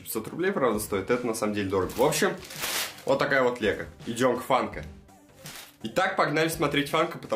рублей, правда, стоит, это на самом деле дорого. В общем, вот такая вот лего. Идем к фанка. Итак, погнали смотреть фанка, потому